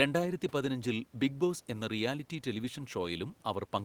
രണ്ടായിരത്തിപതിനഞ്ചിൽ Big Boss എന്ന reality television ഷോയിലും അവർ